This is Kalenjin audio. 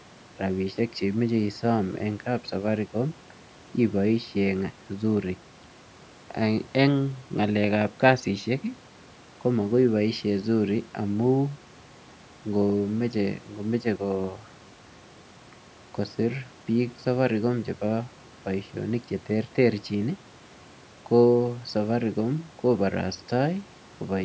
rabisiek che imeche isom eng kap safaricom, iboisie zuri. Eng ng'alek ap kasishek, komagoi iboisie zuri amu ngomeche-ngomeche ko-kosir safaricom chebo obisonik che terterchin, safaricom koborostoi